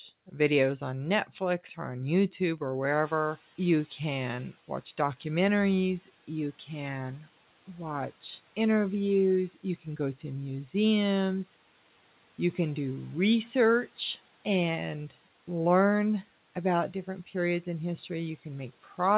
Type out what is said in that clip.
videos on Netflix or on YouTube or wherever. You can watch documentaries. You can watch interviews. You can go to museums. You can do research and learn about different periods in history. You can make